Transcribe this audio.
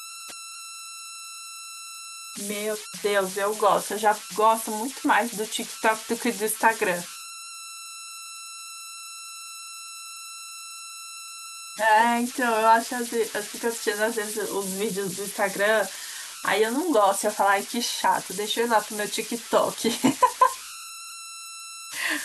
Meu Deus, eu gosto. Eu já gosto muito mais do TikTok do que do Instagram. É, então, eu acho às as, eu fico assistindo às vezes os vídeos do Instagram, aí eu não gosto, eu falo, ai, que chato, deixa eu ir lá pro meu TikTok.